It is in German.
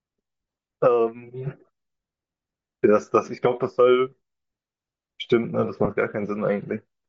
Ähm, das, das, ich glaube, das soll stimmt, ne? Das macht gar keinen Sinn eigentlich.